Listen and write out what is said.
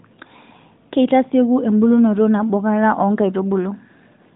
Keitasieku embulunoto nabokata oonkaitubulu.